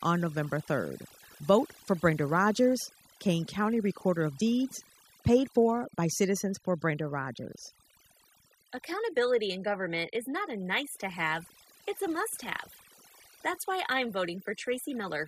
on November 3rd. Vote for Brenda Rogers, Kane County Recorder of Deeds, paid for by Citizens for Brenda Rogers. Accountability in government is not a nice to have, it's a must have. That's why I'm voting for Tracy Miller